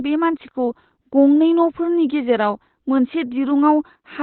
बे मानसिखौ गंनै न'फोरनि गेजेराव मोनसे दिरुंआव